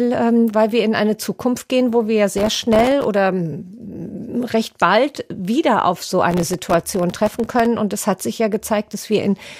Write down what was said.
ähm, weil wir in eine Zukunft gehen, wo wir ja sehr schnell oder mm, recht bald wieder auf so eine Situation treffen können. Und es hat sich ja gezeigt, dass wir in